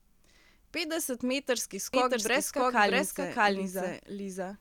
Petdesetmetrski skok brez skakalnice, Liza.